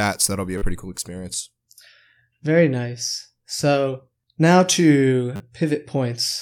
that, so that'll be a pretty cool experience. Very nice. So now to pivot points.